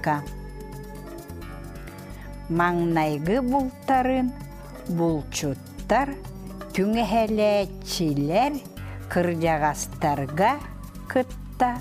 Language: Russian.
Маңнайгы бултарын, булчуттар, түңәһәләчиләр кырдягастарга кытта